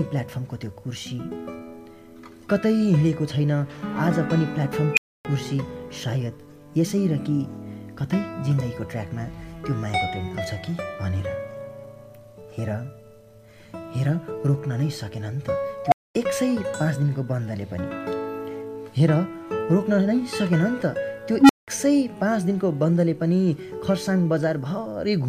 प्लेटफर्मको त्यो कुर्सी कतै हिँडेको छैन आज पनि प्लेटफर्मको कुर्सी सायद यसै र कि कतै जिन्दगीको ट्र्याकमा त्यो मायाको ट्रेन आउँछ कि भनेर हेर हेर रोक्न नै सकेन नि त एक सय पाँच दिनको बन्दले पनि हेर रोक्न नै सकेन नि त त्यो एक सय पाँच दिनको बन्दले पनि खरसाङ बजारभरि